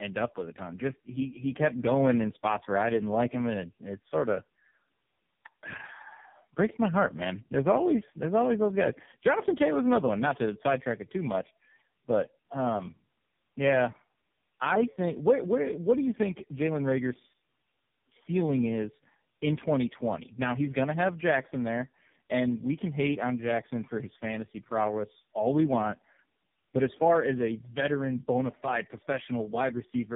end up with a ton. Just he he kept going in spots where I didn't like him, and it, it's sort of breaks my heart, man. There's always there's always those guys. Jonathan Taylor's another one. Not to sidetrack it too much, but um, yeah, I think where where what do you think Jalen Reagor's ceiling is in 2020? Now he's gonna have Jackson there, and we can hate on Jackson for his fantasy prowess all we want. But as far as a veteran, bona fide professional wide receiver